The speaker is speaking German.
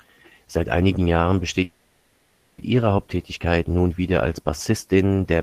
Seit einigen Jahren besteht ihre Haupttätigkeit nun wieder als Bassistin der